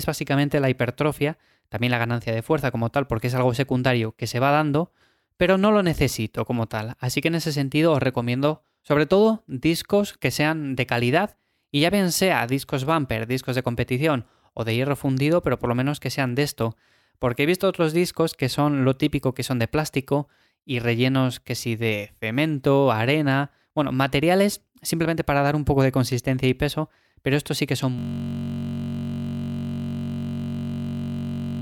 es básicamente la hipertrofia, también la ganancia de fuerza como tal, porque es algo secundario que se va dando, pero no lo necesito como tal. Así que en ese sentido os recomiendo sobre todo discos que sean de calidad y ya bien sea discos bumper, discos de competición o de hierro fundido, pero por lo menos que sean de esto. Porque he visto otros discos que son lo típico que son de plástico y rellenos que si de cemento, arena, bueno, materiales simplemente para dar un poco de consistencia y peso, pero estos sí que son